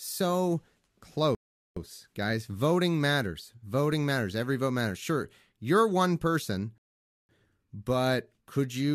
So close, guys. Voting matters. Voting matters. Every vote matters. Sure, you're one person, but could